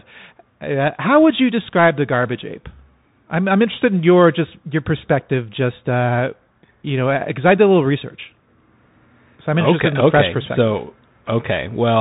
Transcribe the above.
Uh, how would you describe the garbage ape? I'm I'm interested in your just your perspective. Just uh, you know, because uh, I did a little research, so I'm interested okay, in the okay. fresh perspective. So okay, well,